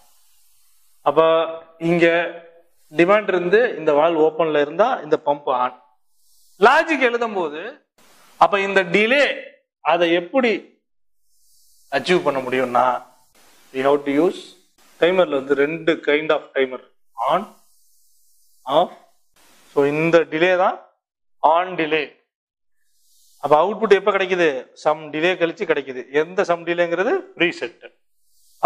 அப்போ இங்கே டிமாண்ட் இருந்து இந்த வால் ஓப்பனில் இருந்தால் இந்த பம்ப் ஆன் லாஜிக் எழுதும் போது அப்போ இந்த டிலே அதை எப்படி அச்சீவ் பண்ண முடியும்னா வி ஹவ் டு யூஸ் டைமரில் வந்து ரெண்டு kind of timer on so இந்த டிலே தான் ஆன் டிலே அப்போ அவுட்புட் எப்போ கிடைக்குது சம் டிலே கழிச்சு கிடைக்குது எந்த சம் டிலேங்கிறது ரீசெட்